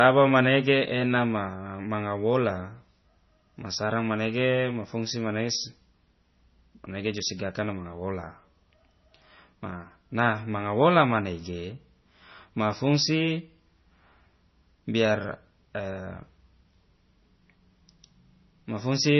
laba manege ena ma manga wola masarang manege ma fungsi manege manege josi gakana manga wola ma nah manga wola manege ma fungsi biar e ma fungsi